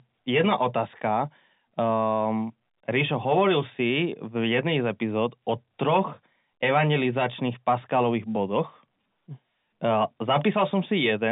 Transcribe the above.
jedna otázka. Um, Ríšo, hovoril si v jednej z epizód o troch evangelizačných paskalových bodoch. Uh, zapísal som si jeden,